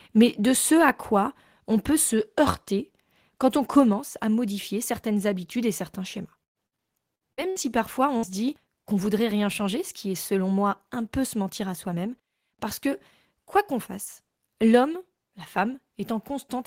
mais de ce à quoi on peut se heurter quand on commence à modifier certaines habitudes et certains schémas. Même si parfois on se dit qu'on voudrait rien changer, ce qui est selon moi un peu se mentir à soi-même, parce que quoi qu'on fasse, l'homme, la femme, est en constante